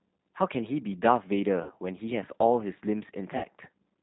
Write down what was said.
how can he be Darth Vader when he has all his limbs intact